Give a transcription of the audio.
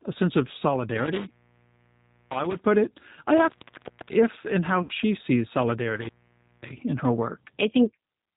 a sense of solidarity. put it. I if and how she sees solidarity in her work. I think